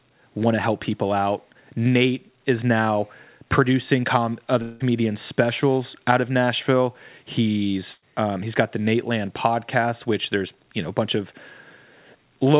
want to help people out. Nate is now producing com- other comedians specials out of Nashville. He's um, he's got the Nate Land podcast, which there's you know a bunch of